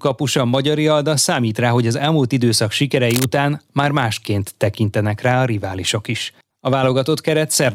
kapusa Magyari Alda számít rá, hogy az elmúlt időszak sikerei után már másként tekintenek rá a riválisok is. A válogatott keret szerdán